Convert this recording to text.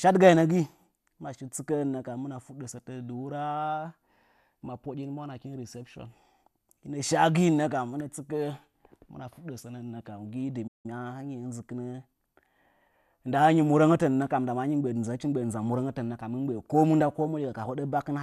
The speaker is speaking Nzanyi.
shadɨgainə gɨi hɨmina shi fuɗɗə sətə dɨ wura mapoɗi mwanakin reception. Hɨmɨna shə gɨi nə kam hɨmɨna fuɗɗə sənə. Gɨi dɨmya'a hɨnyi inzɨkɨtə nda hɨnyi murangotən nə kam ndama hɨchi mɨ mgbəə dɨ nza murəngətə ndama mɨ mgbəə ko ku nda ko mu ka hoɗə bakɨn